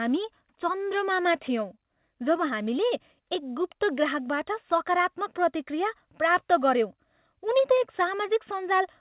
हामी चन्द्रमामा थियौँ जब हामीले एक गुप्त ग्राहकबाट सकारात्मक प्रतिक्रिया प्राप्त गऱ्यौँ । उनी त एक सामाजिक सञ्जाल